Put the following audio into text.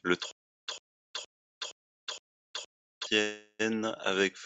Le troisième ancienne avec feux